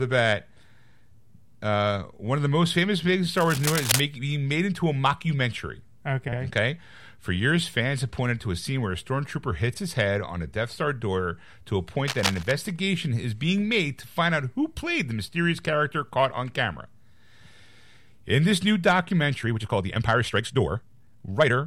the bat. Uh, one of the most famous things Star Wars new is make, being made into a mockumentary. Okay. Okay. For years, fans have pointed to a scene where a stormtrooper hits his head on a Death Star door to a point that an investigation is being made to find out who played the mysterious character caught on camera. In this new documentary, which is called The Empire Strikes Door, writer,